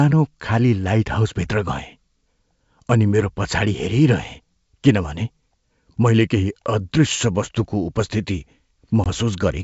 पुरानो खाली लाइटहाउसभित्र गएँ, अनि मेरो पछाडि हेरिरहेँ किनभने मैले केही अदृश्य वस्तुको उपस्थिति महसुस गरेकी